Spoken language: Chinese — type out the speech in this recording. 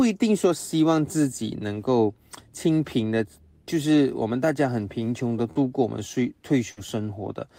一定说希望自己能够清贫的，就是我们大家很贫穷的度过我们睡退休生活的，